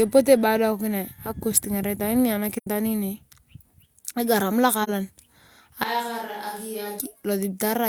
potu kunut iyone egaram lokaalan ayakar losibitar